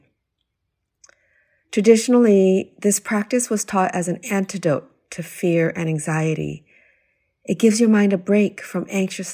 Traditionally, this practice was taught as an antidote to fear and anxiety. It gives your mind a break from anxious